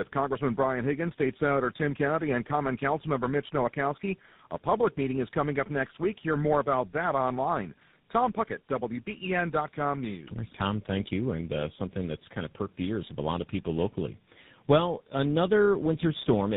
Congressman Brian Higgins, State Senator Tim Kennedy, and Common Council Member Mitch Nowakowski. A public meeting is coming up next week. Hear more about that online. Tom Puckett, WBEN.com News. Right, Tom, thank you. And uh, something that's kind of perked the ears of a lot of people locally. Well, another winter storm